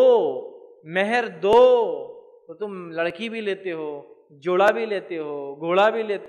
मेहर दो तो तुम लड़की भी लेते हो जोड़ा भी लेते हो घोड़ा भी लेते